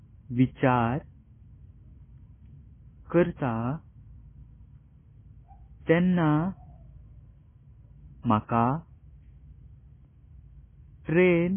विचार करता तेंणा मका ट्रेन